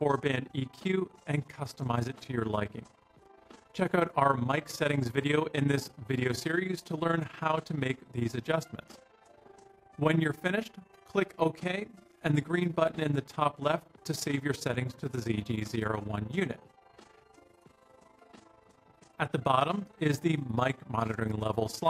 four band EQ and customize it to your liking. Check out our mic settings video in this video series to learn how to make these adjustments. When you're finished, click OK and the green button in the top left to save your settings to the ZG01 unit. At the bottom is the mic monitoring level